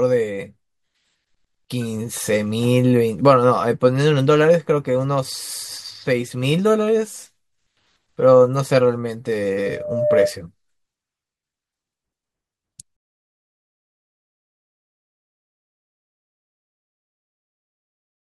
de quince mil, veinte. bueno, no, eh, poniéndolo en dólares, creo que unos seis mil dólares, pero no sé realmente un precio.